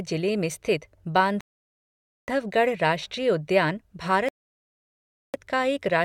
जिले में स्थित बांधवगढ़ राष्ट्रीय उद्यान भारत का एक